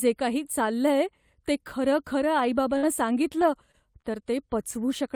जे काही चाललंय ते खरंखरं आई बाबांना सांगितलं तर ते पचवू शकणार